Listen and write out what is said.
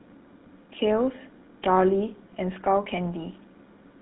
Kiehl's Darlie and Skull Candy